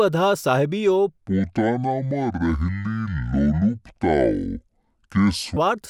બધા સાહ્યબીઓ, પોતાનામાં રહેલી લોલુપતાઓ, કે સ્વાર્થસભર